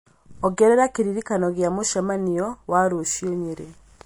ongerera kĩririkano gĩa mũcemanio wa rũciũ nyeri